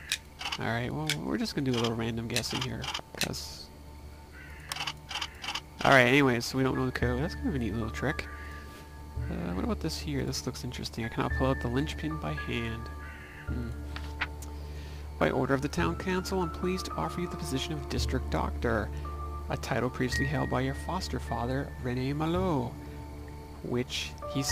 Alright, well, we're just gonna do a little random guessing here, because... Alright, anyways, so we don't know the code. That's kind of a neat little trick. Uh, what about this here? This looks interesting. I cannot pull out the linchpin by hand. Hmm. By order of the Town Council, I'm pleased to offer you the position of District Doctor, a title previously held by your foster father, René Malot, which he